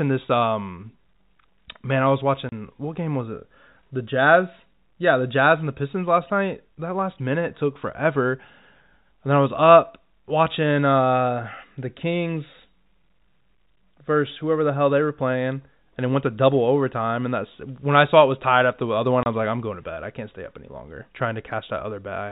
this, um, man, I was watching, what game was it? The Jazz? Yeah, the Jazz and the Pistons last night. That last minute took forever. And then I was up watching, uh, the Kings versus whoever the hell they were playing and it went to double overtime. And that's when I saw it was tied after the other one. I was like, I'm going to bed. I can't stay up any longer. Trying to catch that other bet I